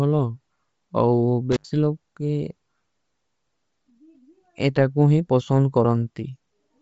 କାରଣୋ। ଏହା ଏକୋ ସ୍ଵାସ୍ଥ୍ଯୋ କାରୀ ଏବଂ ପାଚନୋରୀ।